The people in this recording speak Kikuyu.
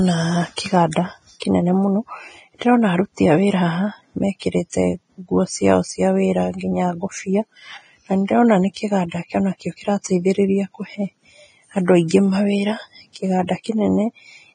kĩganda kĩnene mũno, ndĩrona aruti a wĩra haha mekĩrĩte nguo ciao cia wĩra nginya ngũbia, na nĩ ndĩrona nĩ kĩganda onakĩo kĩrateithĩrĩria kũhe andũ aingĩ mawĩra, kĩganda kĩnene